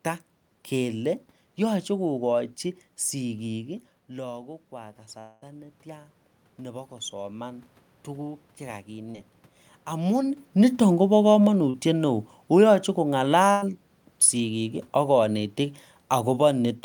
kele yoche kogochi sigiik lokokwak kasarta netian nebo kosoman tuguk chekakinet amun niton Kobo komonutyet neo ako yoche kongalal sigiik ak konetik akobo niton